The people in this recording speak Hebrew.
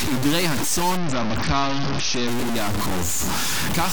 עדרי הצאן והבקר של יעקב. כך